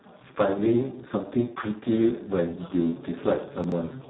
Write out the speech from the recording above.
finding something petty when you dislike someone